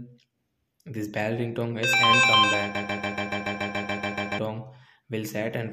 this bell ringtone guys and come back ringtone will set and